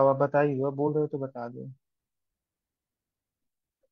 आप बता ही दो आप बोल रहे हो तो बता दो